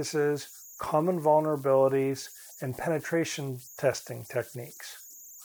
practices, common vulnerabilities, and penetration testing techniques.